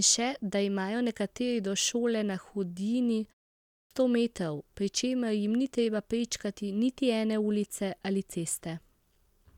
še, da imajo nekateri do šole na Hudinji sto metrov, pri čemer jim ni treba prečkati niti ene ulice ali ceste.